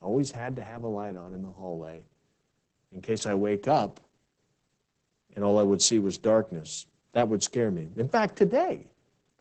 always had to have a light on in the hallway in case I wake up and all I would see was darkness. That would scare me. In fact, today,